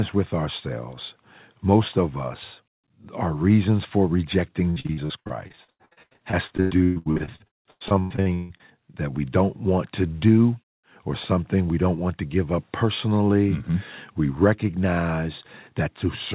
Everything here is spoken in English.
with ourselves, most of us, our reasons for rejecting Jesus Christ has to do with something that we don't want to do or something we don't want to give up personally. Mm-hmm. We recognize that to